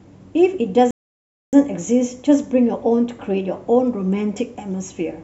if it doesn't exist just bring your own to create your own romantic atmosphere